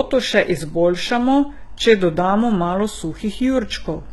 še izboljšamo, če dodamo malo suhih jurčkov.